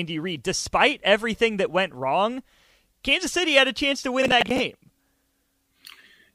Andy Reid, despite everything that went wrong. Kansas City had a chance to win that game.